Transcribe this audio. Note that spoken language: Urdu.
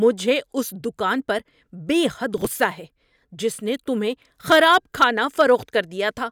مجھے اس دکان پر بے حد غصہ ہے جس نے تمہیں خراب کھانا فروخت کر دیا تھا۔